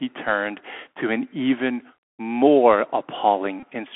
turned to an even more appalling